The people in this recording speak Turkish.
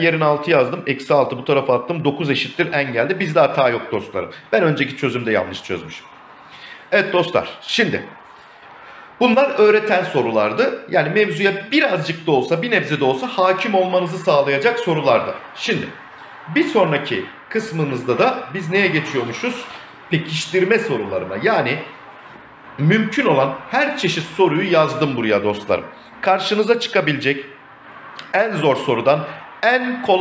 yerine 6 yazdım. Eksi 6 bu tarafa attım. 9 eşittir n geldi. Bizde hata yok dostlarım. Ben önceki çözümde yanlış çözmüşüm. Evet dostlar. Şimdi bunlar öğreten sorulardı. Yani mevzuya birazcık da olsa bir nebze de olsa hakim olmanızı sağlayacak sorulardı. Şimdi bir sonraki kısmımızda da biz neye geçiyormuşuz? Pekiştirme sorularına. Yani mümkün olan her çeşit soruyu yazdım buraya dostlarım. Karşınıza çıkabilecek en zor sorudan en